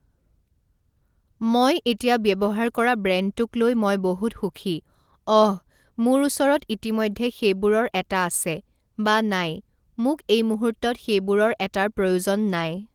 মই এতিয়া ব্যৱহাৰ কৰা ব্ৰেণ্ডটোক লৈ মই বহুত সুখী, অহ, মোৰ ওচৰত ইতিমধ্যে সেইবোৰৰ এটা আছে, বা নাই, মোক এই মুহূৰ্তত সেইবোৰৰ এটাৰ প্ৰয়োজন নাই।